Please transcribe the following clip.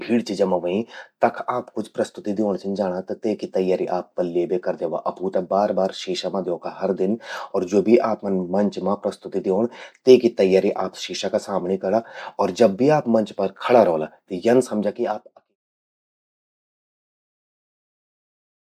भीड़ चि जमा व्हयीं। तख आप कुछ प्रस्तुति द्योंण छिन जाणा त तेकि तैयारी आप पल्ये बे कर द्यवा। अफू ते बार बार शीशा मां द्योखा हर दिन और ज्वो भी आपन मंच मां प्रस्तुति द्योण, तेकि तैयारी आप शीशा का सामणि करा। और जब भी आप मंच पर खड़ा रौला, यन समझा कि आप अकेला छिन, सामणि और क्वे नी चि। तब आप